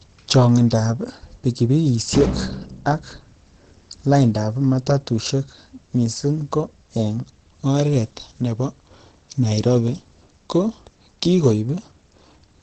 Changindab pikipikisiek ak ak laindap matutisiek mising ko en oret nebo Nairobi ko ki koib